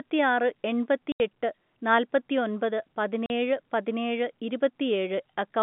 എഴുപത്തിയാറ് എൺപത്തി എട്ട് നാല്പത്തി ഒൻപത് പതിനേഴ് പതിനേഴ് ഇരുപത്തിയേഴ്